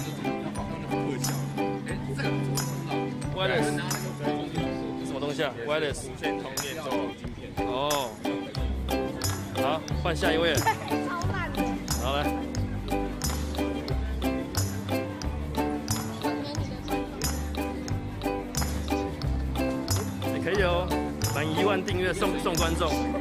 Wireless 什么东西啊？Wireless 无线充电座芯片。哦，好，换下一位了。好，来。也可以哦，满一万订阅送送观众。